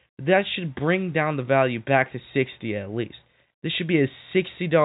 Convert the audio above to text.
That should bring down the value back to 60 at least. This should be a $60